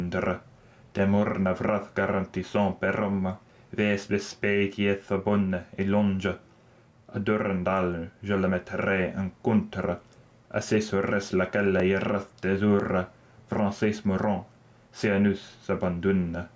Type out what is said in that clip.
duindre, demurna vrat garantison per Roma, ves bespegieth bonne et longe, adorndal je le mettrai en contre, assessoresse laquelle irreth desure, Francis Moron, si à nous s'abandonne.